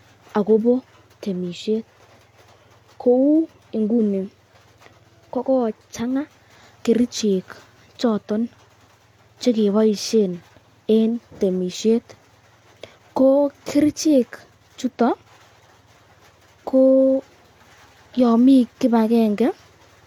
agobo temisiet kou inguni kogochang'a kerichek choto che keboisie en temisiet. Ko kerichek chuto yon mi kipagenge